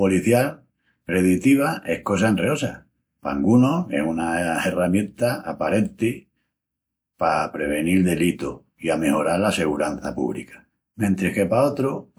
policial preditiva es cosa enreosa. Pa angunus es una herramienta aparenti pa aprevenil delitus i amejoral la segurança púbrica. Mentris que pa otrus